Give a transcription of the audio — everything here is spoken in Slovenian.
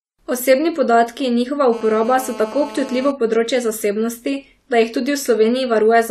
Osebni podatki in njihova uporaba so tako občutljivo področje zasebnosti, da jih tudi v Sloveniji varuje